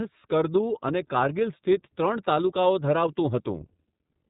સ્કર્દુ અને કારગીલ સ્થિત ત્રણ તાલુકાઓ ધરાવતું હતું.